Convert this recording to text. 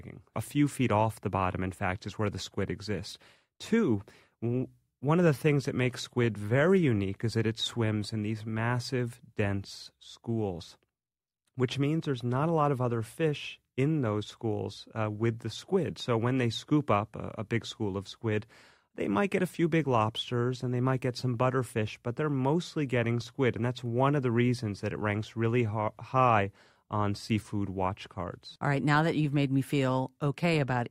A few feet off the bottom, in fact, is where the squid exists. Two, w- one of the things that makes squid very unique is that it swims in these massive, dense schools, which means there's not a lot of other fish in those schools uh, with the squid. So when they scoop up a, a big school of squid, they might get a few big lobsters and they might get some butterfish, but they're mostly getting squid, and that's one of the reasons that it ranks really high on seafood watch cards. All right, now that you've made me feel okay about